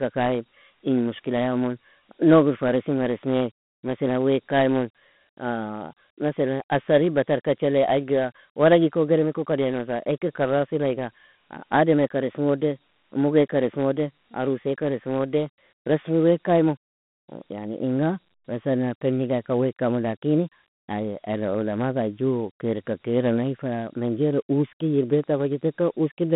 kay in mushkila ya imon Nogil fa resim ga resmi meselan weaka aymun. Mesalna asarri batar kachalay aiga waragi ko gelemi ko ka dinosa ekir karasil aiga ademeaka resmoden, mugeaka resmoden, aruseka resmode resmi weaka aymu yani inga masana fenni ga ikan weaka aomu lakini ai العلماء fa ju kaere ka kairanay, fa menjere uoskig irbinta fa ju teka uoski